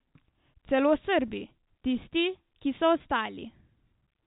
Celo Srbi, tisti, ki so ostali.